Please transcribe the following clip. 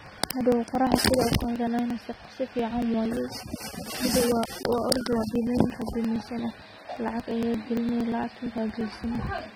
hadow qoraxda sido kale sifican waye hadow wa orday wa bimeeyni marka bemeeysana lacag ay galine lacagta marka galisana